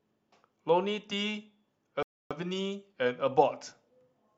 Ionil T Avene and Abbott